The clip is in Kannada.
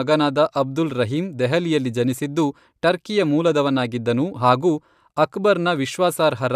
ಮಗನಾದ ಅಬ್ದುಲ್ ರಹೀಮ್ ದೆಹಲಿಯಲ್ಲಿ ಜನಿಸಿದ್ದು ಟರ್ಕಿಯ ಮೂಲದವನಾಗಿದ್ದನು ಹಾಗು ಅಕ್ಬರ್ ನ ವಿಶ್ವಾಸಾರ್ಹ